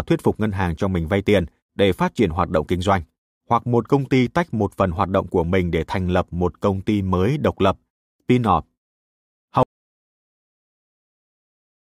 thuyết phục ngân hàng cho mình vay tiền để phát triển hoạt động kinh doanh hoặc một công ty tách một phần hoạt động của mình để thành lập một công ty mới độc lập, spin-off. Hầu